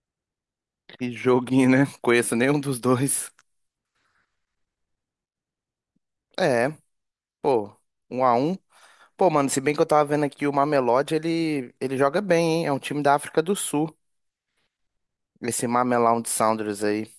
Que joguinho, né? Conheço nenhum dos dois. É, pô, um a um. Pô, mano, se bem que eu tava vendo aqui o Mamelodi, ele, ele joga bem, hein? É um time da África do Sul, esse Mamelodi Sundowns aí.